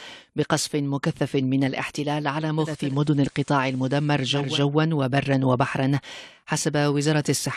بقصف مكثف من الاحتلال على مختلف مدن القطاع المدمر جوا وبرا وبحرا حسب وزارة الصحة